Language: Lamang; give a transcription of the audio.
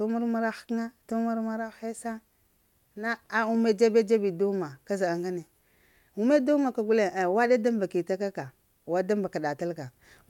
t'wuməl marakw hesa na p wume dzebe-dzebi da wuma ka zəɗal ŋgane, wume da wuma ka guleŋ a wuɗe da mbakita kaa, wa da mbaka ɗatal ka